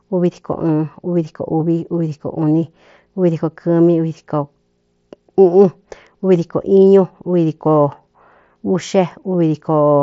uvi díko ɨɨn uvi diko ūvi uvi diko uni uvi diko kɨ̄mí d uꞌun uvi dikō iñu uvidiko uꞌxe vdiko